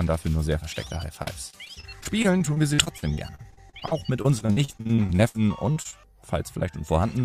man dafür nur sehr versteckte High Fives. Spielen tun wir sie trotzdem gerne. Auch mit unseren Nichten, Neffen und, falls vielleicht und vorhanden,